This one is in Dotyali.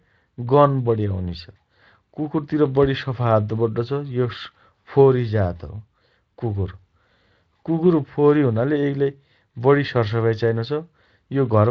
गन बढी आउनि छ । कुकरतिर बढी सफा अद्दो पड्ड छ । यो फोहोरी जात हो कुकुर । कुकुर फोहोरी हुनाले एइगिलाई बढी सरसफाइ चाहिनो छ । यो घर